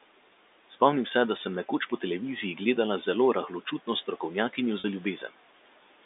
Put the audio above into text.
Spomnim se, da sem nekoč po televiziji gledala zelo rahločutno strokovnjakinjo za ljubezen.